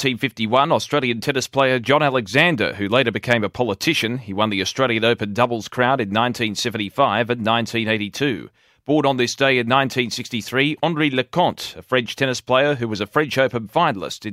1951, Australian tennis player John Alexander, who later became a politician, he won the Australian Open doubles crown in 1975 and 1982. Born on this day in 1963, Henri Leconte, a French tennis player who was a French Open finalist in